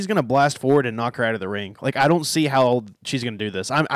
gonna blast forward and knock her out of the ring. Like I don't see how she's gonna do this. I'm, I